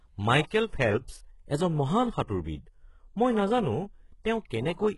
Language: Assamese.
মাইকেল ফেল্পছ এজন মহান সাঁতোৰবিদ। মই নাজানো তেওঁ কেনেকৈ